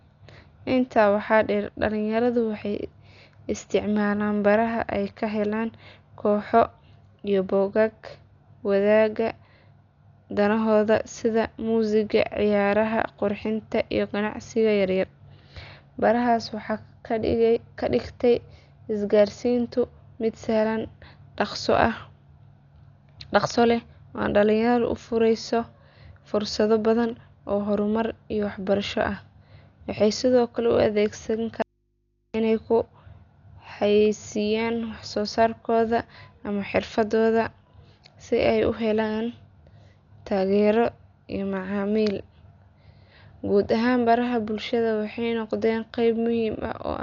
Intaa waxaa dheer dhalinyaradu waxay isticmaalaan baraha ay ka helaan kooxo iyo bogag wadaaga danahooda sida muusigga, ciyaaraha, qurxinta iyo ganacsiga yaryar. Barahaas waxay ka dhigtay isgaarsiinta mid sahlan, dhaqso leh, oo dhalinyarada u fureysa fursado badan oo horumar iyo waxbarasho ah. Waxay sidoo kale u adeegsan karaan inay ku xayeysiiyaan wax soo saarkooda ama xirfadooda si ay u helaan taageero iyo macaamiil. Guud ahaan baraha bulshada waxay noqdeen qayb muhiim ah oo